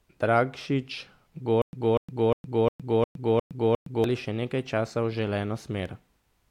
Dragšič, Gorza peljali še nekaj časa v želeno smer.